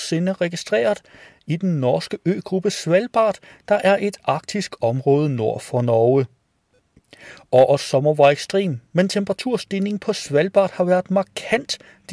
registreret i den norske øgruppe Svalbard, der er et arktisk område nord for Norge. og sommer var ekstrem, men temperaturstigningen på Svalbard har været markant